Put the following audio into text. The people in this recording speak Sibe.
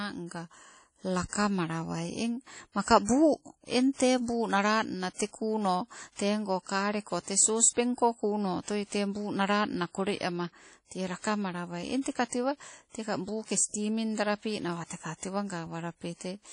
lakamanga lakamalawai. Eng aka buu, eng tee buu nalanna te kunno tego kaleko tee sospenko kuno otoi tee buu nalanna kole ama. Tee lakamalawai eng teka tewa teka buuke stimin dalapenawa teka tewa gawlape te,